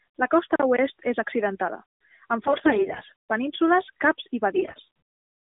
La costa oest és accidentada, amb força illes, penínsules, caps i badies.